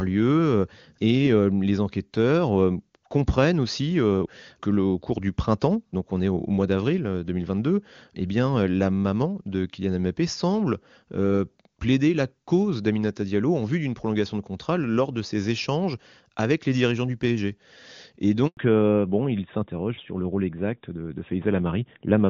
lieu et les enquêteurs comprennent aussi que le, au cours du printemps, donc on est au, mois d'avril 2022, eh bien la maman de Kylian Mbappé semble plaider la cause d'Aminata Diallo en vue d'une prolongation de contrat lors de ses échanges avec les dirigeants du PSG. Et donc, euh, bon, il s'interroge sur le rôle exact de, de Faisal Amari, la